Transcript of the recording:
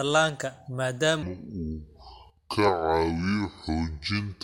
dhallaanka maadaama uu ka caawiyo xoojinta